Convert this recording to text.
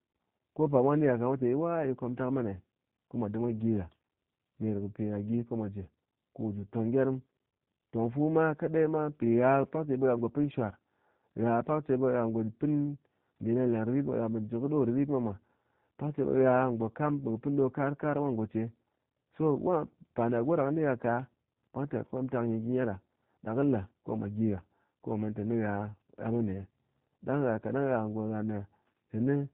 ko par mwa ni gha ka ɓe mwa lɨ té wai komtak méne ko mwa ɗɨm mwa gyi gha ner kɨ pi gha gyi ko mwa jé ko wu ji wu tong gyerm, tong fu ma kadai ma mpi gha pakche gha ngo pɨn shwar gha pakche gha ngo pɨn nbi lengleng rɨrit gha po ji kɨ ɗo rɨtrit mwa mwá pakche ɓe gha ngo kam ngo pɨn ɗo kar kar mwa ngoche, so parda goɗa kɨ ni gha ka, ɓe lɨté komtak ɗa nyi gyɨ nƴét ɗa, ɗa kɨ le ko mwa gyi gha ko mwa man tɨné gha, gha mɨne ɗang gha káɗang gha ngo ghanɨ tɨné